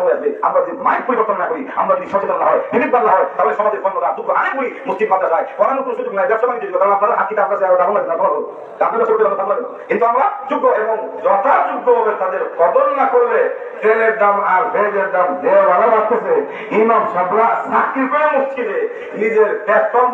সময় আসবে আমরা যদি মাইন্ড পরিবর্তন না করি আমরা যদি সচেতন না হয় বিবেকবান না হয় তাহলে সমাজের কর্ণদার যোগ্য আলিমগুলি মসজিদ মাদ্রাসায় পড়ানোর কোন সুযোগ নাই ব্যবসা বাণিজ্য দিব কারণ আপনারা হাত কিতা আপনার আরো ডাবল লাগে না আপনার ব্যবসা করতে পারবো কেন কিন্তু আমরা যোগ্য এবং যথাযোগ্য হবে তাদের কদর না করলে তেলের দাম আর ভেজের দাম দেওয়ালা বাড়তেছে ইমাম সাবলা চাকরি করে মুসিদে নিজের বেতন